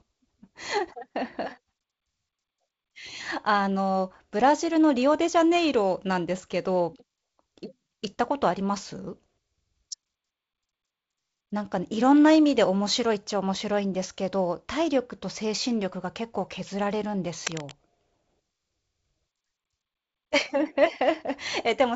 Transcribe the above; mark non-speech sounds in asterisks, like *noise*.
*laughs* あの、ブラジルのリオデジャネイロなんですけど、い行ったことあります？なんかね、いろんな意味で面白いっちゃ面白いんですけど、体力と精神力が結構削られるんですよ。*laughs* え、でも